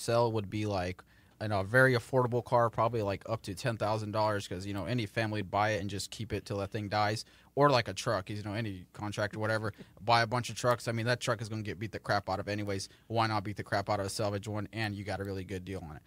sell would be like – in a very affordable car, probably like up to ten thousand dollars, because you know any family would buy it and just keep it till that thing dies, or like a truck, you know, any contractor, whatever, buy a bunch of trucks. I mean, that truck is going to get beat the crap out of anyways. Why not beat the crap out of a salvage one? And you got a really good deal on it.